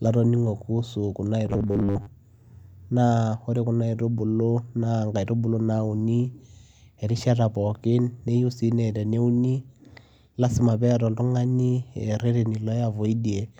latoning'o kuhusu kuna iatubulu naa ore kuna aitubulu naa nkaitubulu nauni erishata pookin neyiu sii nee teneuni, lazima peeta oltung'ani reteni lai avoid ie